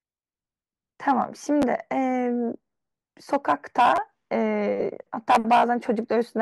Tamam şimdi e, sokakta e, hatta bazen çocuklar üstüne